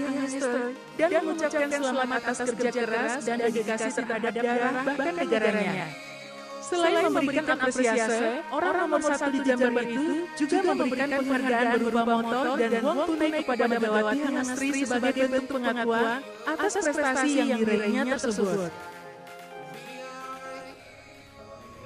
Hangester dan mengucapkan selamat atas kerja keras dan dedikasi terhadap darah bahkan negaranya. Selain memberikan apresiasi, orang nomor satu di Jember itu juga memberikan penghargaan berupa motor dan uang tunai kepada Megawati Hangestri sebagai bentuk pengakuan atas prestasi yang diraihnya tersebut.